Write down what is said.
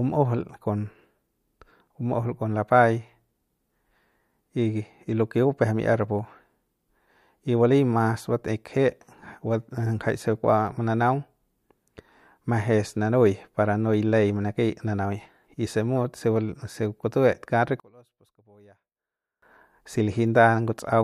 bum'ujul kon bum'ujul kon lapay y lo ke bupeje mi'ia rapu y bali mas batꞌei kje nga nga jaise kua mananaung majes nanuy para nuy l'ey manakei nanauy y si mut siu kutuet kat re kul'us pus kupu ya si liji nda nguntsꞌaung